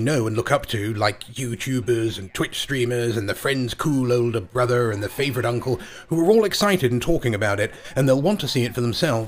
know and look up to, like YouTubers and Twitch streamers and the friend's cool older brother and the favourite uncle, who are all excited and talking about it, and they'll want to see it for themselves.